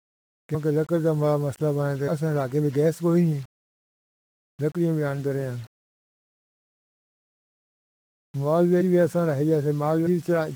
کیوں جو لکڑی دا وڈا مسئلہ اے تے اگے وی گیس کوئی نئیں لکڑی وی آندی دیندے نیں۔ مال وی ایسا رہ جاے تاں مال وی چلا